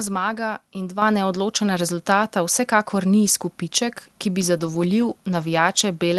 zmaga in dva neodločena rezultata vsekakor ni izkupiček, ki bi zadovoljil navijače